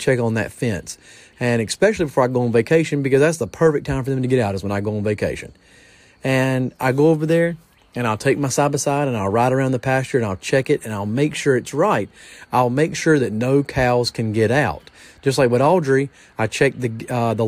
check on that fence. And especially before I go on vacation, because that's the perfect time for them to get out is when I go on vacation. And I go over there and I'll take my side by side and I'll ride around the pasture and I'll check it and I'll make sure it's right. I'll make sure that no cows can get out. Just like with Audrey, I check the uh, the